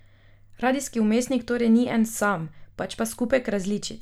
Radijski vmesnik torej ni en sam, pač pa skupek različic.